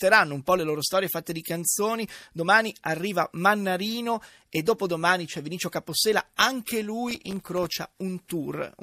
un po' le loro storie fatte di canzoni. Domani arriva Mannarino e dopodomani c'è Vinicio Capossela. Anche lui incrocia un tour,